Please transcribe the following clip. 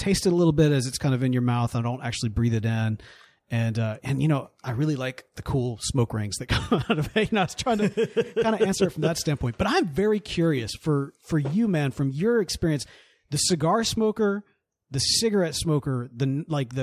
taste it a little bit as it's kind of in your mouth. I don't actually breathe it in. And, uh, and, you know, I really like the cool smoke rings that come out of it. You know, I was trying to kind of answer it from that standpoint, but I'm very curious for, for you, man, from your experience, the cigar smoker, the cigarette smoker, the like